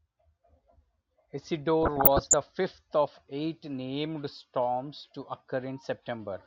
Isidore was the fifth of eight named storms to occur in September.